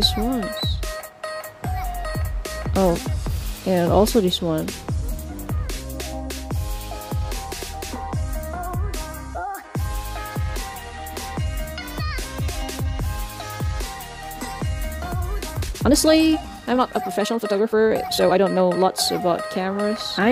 these ones. Oh, and also this one. Honestly, I'm not a professional photographer, so I don't know lots about cameras. I